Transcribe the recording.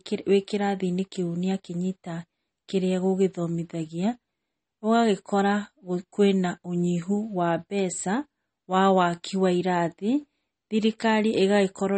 wĩ kĩrathi inĩ kĩu nĩakĩnyita kĩrĩa egũthomithagia. ũgagĩkora kwĩna ũnyihu wa mbeca wa waki wa irathi thirikari ĩgagĩkorwo